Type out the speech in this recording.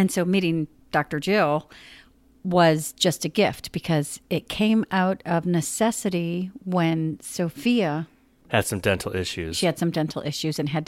And so meeting Dr. Jill, was just a gift because it came out of necessity when Sophia had some dental issues. She had some dental issues and had